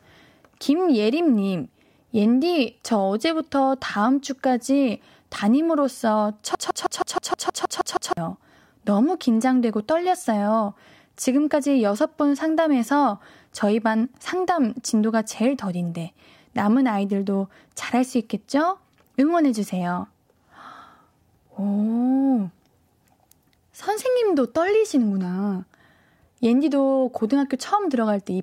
김예림님, 옌디, 저 어제부터 다음 주까지 담임으로서 첫 했어요. 너무 긴장되고 떨렸어요. 지금까지 여섯 분 상담해서 저희 반 상담 진도가 제일 덜인데 남은 아이들도 잘할 수 있겠죠? 응원해주세요. 오, 선생님도 떨리시는구나. 옌디도 고등학교 처음 들어갈 때